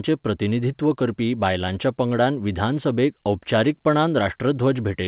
प्रतिनिधित्व करपी बायलांच्या पंगडान विधानसभेक औपचारीकपणान राष्ट्रध्वज भेटयलो.